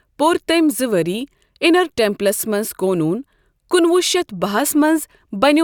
پۆر تٔمؠ زٕ ؤری اِنَر ٹیمپلَس مَنٛز قونوٗن کُنہ وُہ شتھ باہ ہس مَنٛز بَنییوو